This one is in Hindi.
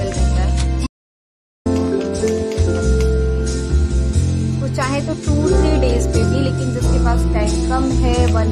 रहता है वो तो चाहे तो टू थ्री डेज पे भी लेकिन जिसके पास टाइम कम है वन